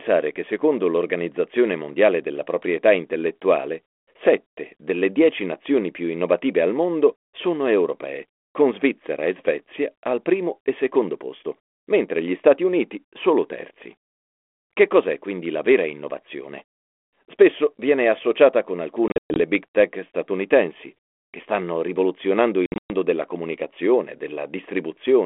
pensare che secondo l'Organizzazione Mondiale della Proprietà Intellettuale, sette delle dieci nazioni più innovative al mondo sono europee, con Svizzera e Svezia al primo e secondo posto, mentre gli Stati Uniti solo terzi. Che cos'è quindi la vera innovazione? spesso viene associata con alcune delle big tech statunitensi, che stanno rivoluzionando il mondo della comunicazione, della distribuzione,